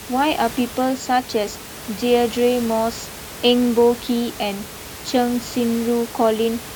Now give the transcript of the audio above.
why are people such as Deirdre Moss Eng Boh Kee and Cheng Xinru Colin